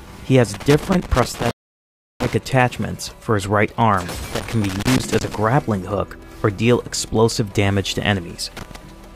he has different prosthetic attachments for his right arm that can be used as a grappling hook or deal explosive damage to enemies.